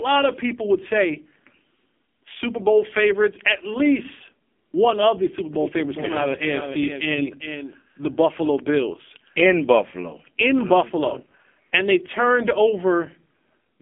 lot of people would say Super Bowl favorites, at least one of the Super Bowl favorites coming yeah. out of the AFC in the Buffalo Bills. In Buffalo. In mm-hmm. Buffalo. And they turned over